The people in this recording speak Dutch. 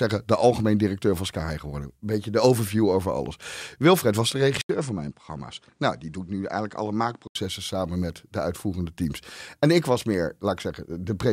zeggen, de algemeen directeur van Sky geworden. Een beetje de overview over alles. Wilfred was de regisseur van mijn programma's. Nou, die doet nu eigenlijk alle maakprocessen samen met de uitvoerende teams. En ik was meer, laat ik zeggen, de